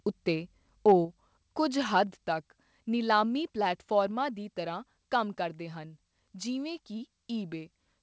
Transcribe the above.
ਉੱਤੇ, ਉਹ ਕੁਝ ਹੱਦ ਤੱਕ ਨਿਲਾਮੀ ਪਲੇਟਫਾਰਮਾਂ ਦੀ ਤਰ੍ਹਾਂ ਕੰਮ ਕਰਦੇ ਹਨ, ਜਿਵੇਂ ਕਿ ਈਬੇ,